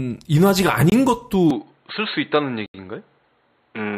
인화지가 아닌 것도 쓸 수 있다는 얘기인가요? 음,